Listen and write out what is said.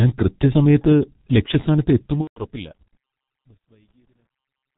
ഞാൻ കൃത്യസമയത്ത് ലക്ഷ്യസ്ഥാനത്ത് എത്തുമോ ഉറപ്പില്ല. ബസ് വൈകിയതിന്